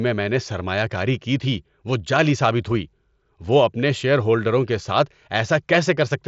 میں میں نے سرمایہ کاری کی تھی وہ جعلی ثابت ہوئی۔ وہ اپنے شیئر ہولڈروں کے ساتھ ایسا کیسے کر سکتے